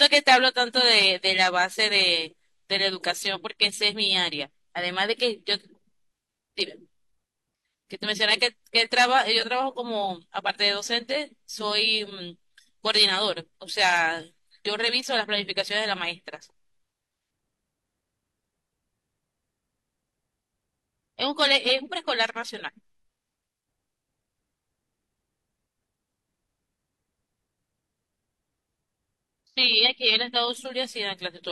que te hablo tanto de, de la base de, de la educación, porque esa es mi área. Además de que yo, dime, que te mencioné que, que el traba- yo trabajo como, aparte de docente, soy mm, coordinador. O sea, yo reviso las planificaciones de las maestras. Es un cole- es un preescolar nacional. Sí, aquí en el estado Zulia sí dan clases todos